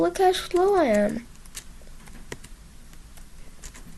look how slow I am.